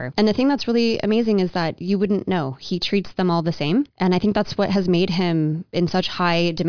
And the thing that's really amazing is that you wouldn't know. He treats them all the same. And I think that's what has made him in such high